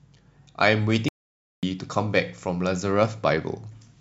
I am waiting Kaley to come back from Nazareth Bible